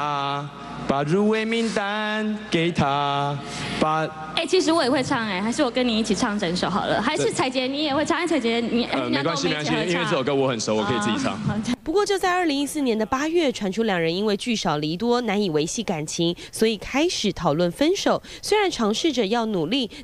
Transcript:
把入围名单给他。把哎，其实我也会唱哎，还是我跟你一起唱整首好了。还是彩杰你也会唱哎，彩杰你。呃，没关系没关系，因为这首歌我很熟，我可以自己唱。不过就在二零一四年的八月，传出两人因为聚少离多难以维系感情，所以开始讨论分手。虽然尝试着要努力，